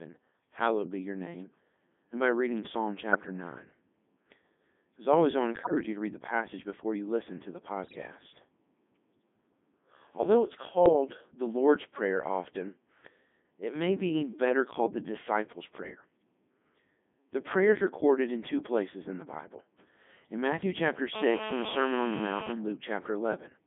hallowed be your name, and by reading Psalm chapter 9. As always, I encourage you to read the passage before you listen to the podcast. Although it's called the Lord's Prayer often, it may be better called the Disciples' Prayer. The prayer is recorded in two places in the Bible in Matthew chapter 6 in the Sermon on the Mount and Luke chapter 11.